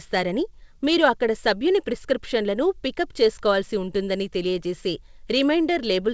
చేస్తారని, మీరు అక్కడ సభ్యుని ప్రిస్క్రిప్షన్లను పికప్ చేసుకోవాల్సి ఉంటుందని తెలియజేసే రిమైండర్ లేబుల్స్